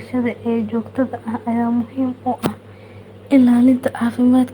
beerashada ee joogtada ah ayaa muhiim u ah ilaalinta caafimaadka